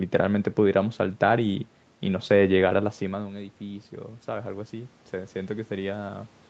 literalmente pudiéramos saltar y, y no sé, llegar a la cima de un edificio, ¿sabes? Algo así. Se- siento que sería,